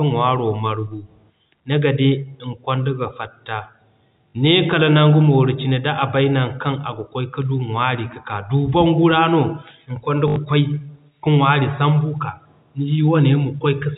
ŋwaaro margu, niga di Nkondo ga fatta ne kala nangu mooro cine d'a bay non kaŋ aga kwaay ka du ŋwaari ka ka. Duubangu ra no, Nkondo kwaay ka ŋwaari sambu ka. Nidi wane ma kwaay ka